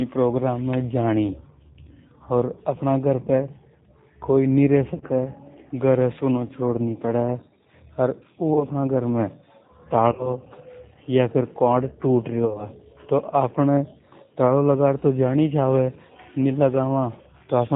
प्रोग्राम में जानी। अर आफ़न घर पे कोई नि र सके घर ये सुनो नि मेल सका। अर ऊ भर में क्वाड टूट रियो होवे तो आफ़न तलों लांगर तो जानी छाव। नि लगाव तो घर से समान